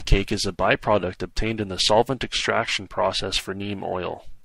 cake is a by-product obtained in the solvent extraction process for neem oil.